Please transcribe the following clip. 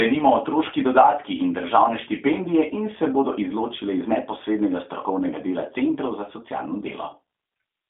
denimo otroški dodatki in državne štipendije in se bodo izločile iz neposrednega strokovnega dela centrov za socialno delo.